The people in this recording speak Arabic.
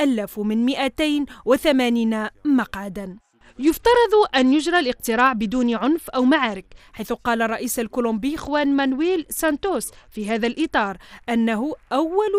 يتألف من 280 مقعدا يفترض أن يجرى الاقتراع بدون عنف أو معارك حيث قال الرئيس الكولومبي خوان مانويل سانتوس في هذا الإطار أنه أول